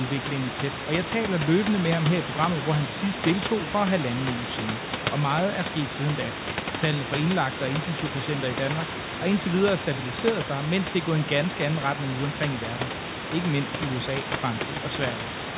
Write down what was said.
tæt, og jeg taler løbende med ham her i programmet, hvor han sidst deltog for halvanden uge siden. Og meget er sket siden da. Tallene for indlagte og intensivpatienter i Danmark har indtil videre stabiliseret sig, mens det er gået en ganske anden retning ude omkring i verden. Ikke mindst i USA, Frankrig og Sverige.